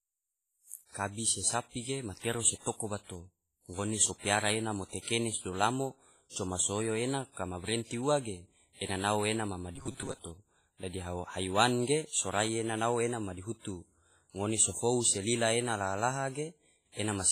Kabi se sapi ge matero se toko bato, ngone so piara ena mote kene sodo lamo coma so oyo ena kama barenti ua ge ena nao ena ma madihutu bato, dadi haiwan ge sorai ena nao ena ma madihitu, ngone so fou se lila ena laha-laha ge ena